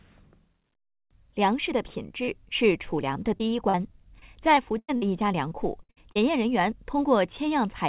粮食的品质是储粮的第一关。在福建的一家粮库，检验人员通过扦样采